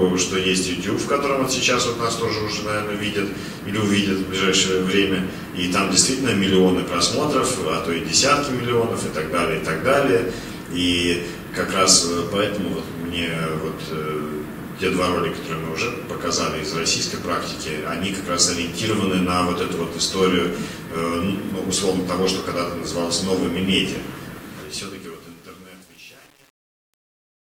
что есть YouTube, в котором вот сейчас вот нас тоже уже, наверное, видят или увидят в ближайшее время. И там действительно миллионы просмотров, а то и десятки миллионов и так далее, и так далее. И как раз э, поэтому вот мне вот э, те два ролика, которые мы уже показали из российской практики, они как раз ориентированы на вот эту вот историю, э, ну, условно, того, что когда-то называлось новыми медиа. И все-таки вот интернет-вещание в разных форматах,